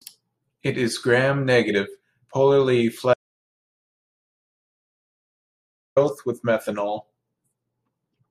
It is Gram-negative, polarly flagellated growth with methanol.